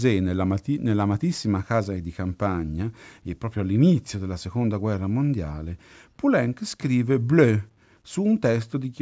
nella, mati- amatissima casa di campagna, e proprio all'inizio della seconda guerra mondiale, Poulenc scrive Bleu su un testo di